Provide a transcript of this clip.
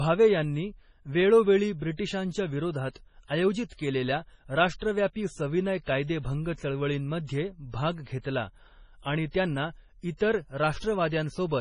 भावे यांनी वेळोवेळी ब्रिटिशांच्या विरोधात आयोजित केलेल्या राष्ट्रव्यापी सविनय कायदेभंग चळवळींमध्ये भाग घेतला आणि त्यांना इतर राष्ट्रवाद्यांसोबत